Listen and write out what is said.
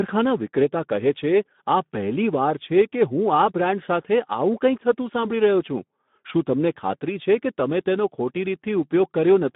પગરખાંના વિક્રેતા કહે છે, આ પહેલીવાર છે કે હું આ બ્રાન્ડ સાથે આવું કંઈક થતું સાંભળી રહ્યો છું. શું તમને ખાતરી છે કે તમે તેનો ખોટી રીતથી ઉપયોગ કર્યો